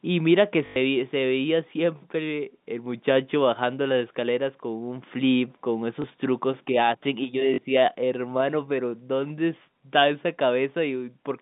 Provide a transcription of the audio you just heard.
Y mira que se, vi- se veía siempre el muchacho bajando las escaleras con un flip, con esos trucos que hacen. Y yo decía, hermano, pero ¿dónde está esa cabeza y por